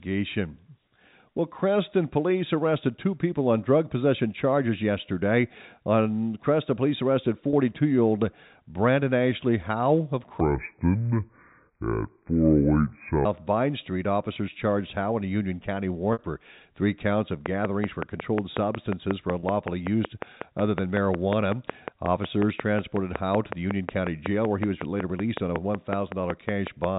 investigation. Well, Creston police arrested two people on drug possession charges yesterday. On Creston, police arrested 42 year old Brandon Ashley Howe of Creston at 408 South Vine Street. Officers charged Howe in a Union County warrant for three counts of gatherings for controlled substances for unlawfully used other than marijuana. Officers transported Howe to the Union County Jail, where he was later released on a $1,000 cash bond. And